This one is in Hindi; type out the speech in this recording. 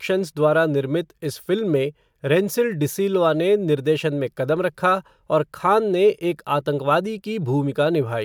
प्रोडक्शंस द्वारा निर्मित इस फ़िल्म में रेंसिल डी सिल्वा ने निर्देशन में कदम रखा और खान ने एक आतंकवादी की भूमिका निभाई।